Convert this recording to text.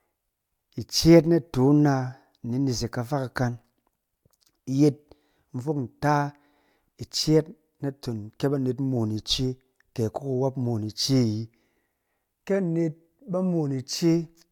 icɛɛt naton na, ni di nesek kafa kakan i yet, in fok nta icɛɛt naton ke banet moon ice, kɛ ki kuwɔp moon ice ayi. Ke anet ba moon ice,